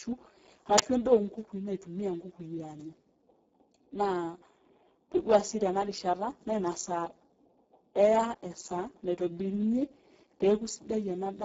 arashu endaa onkukui naitumia inkukui aanya naa todua sii tenarishata naina saa eya esaa naitobirunyie peeku sidai ena daa